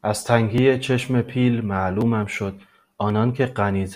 از تنگی چشم پیل معلومم شد آنان که غنی